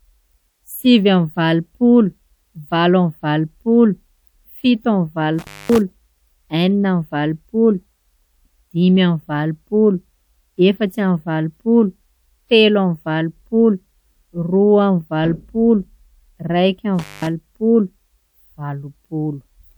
sivy amby valopolo, valo amby valopolo, fito amby valopolo, enina amby valopolo, dimy amby valopolo, efatsy amby valopolo, telo amby valopolo, roa amby valopolo, raika amby valopolo, valopolo.